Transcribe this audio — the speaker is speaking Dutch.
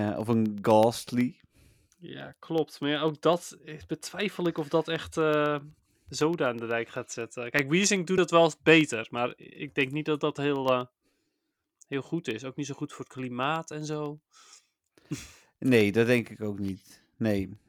ja, of een Ghastly. Ja, klopt. Maar ja, ook dat eh, betwijfel ik of dat echt uh, Zoda aan de dijk gaat zetten. Kijk, Weezing doet dat wel beter, maar ik denk niet dat dat heel, eh, heel goed is. Ook niet zo goed voor het klimaat en zo. nee, dat denk ik ook niet. Nee,